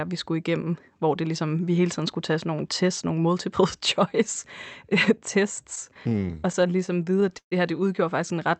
vi skulle igennem, hvor det ligesom, vi hele tiden skulle tage sådan nogle tests, nogle multiple choice øh, tests, hmm. og så ligesom vide, at det her, det udgjorde faktisk en ret